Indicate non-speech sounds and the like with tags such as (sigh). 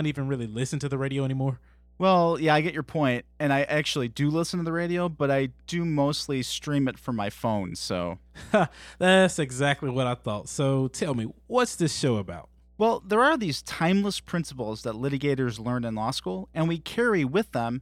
even really listen to the radio anymore? Well, yeah, I get your point, and I actually do listen to the radio, but I do mostly stream it from my phone. So (laughs) that's exactly what I thought. So tell me, what's this show about? Well, there are these timeless principles that litigators learn in law school, and we carry with them